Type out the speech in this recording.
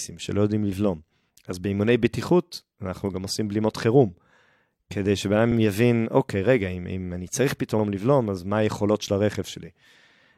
שלא יודעים לבלום. אז באימוני בטיחות, אנחנו גם עושים בלימות חירום, כדי שבן אדם יבין, אוקיי, רגע, אם, אם אני צריך פתאום לבלום, אז מה היכולות של הרכב שלי?